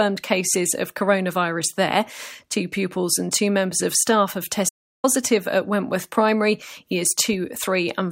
cases of coronavirus there. Two pupils and two members of staff have tested positive at Wentworth Primary. Years two, three, and